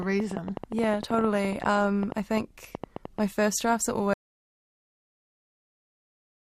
reason. Yeah, totally. Um, I think my first drafts are always